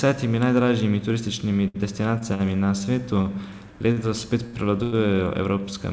desetimi najdražjimi turističnimi destinacijami na svetu letos spet prevladujejo evropska